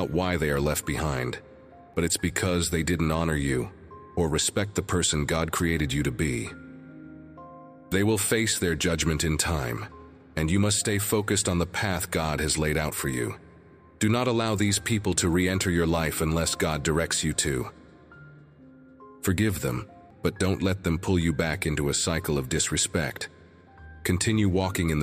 out why they are left behind, but it's because they didn't honor you or respect the person God created you to be. They will face their judgment in time, and you must stay focused on the path God has laid out for you. Do not allow these people to re-enter your life unless God directs you to. Forgive them but don't let them pull you back into a cycle of disrespect. Continue walking in the